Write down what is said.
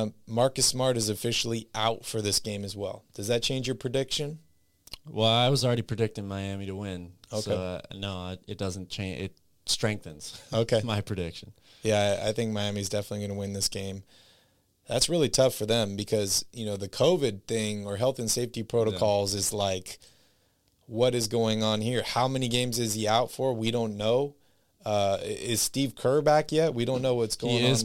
Marcus Smart is officially out for this game as well. Does that change your prediction? Well, I was already predicting Miami to win. Okay. So, uh, no, it doesn't change. It strengthens. Okay. my prediction. Yeah, I think Miami's definitely going to win this game. That's really tough for them because, you know, the COVID thing or health and safety protocols yeah. is like, what is going on here? How many games is he out for? We don't know. Uh, is Steve Kerr back yet? We don't know what's going he on with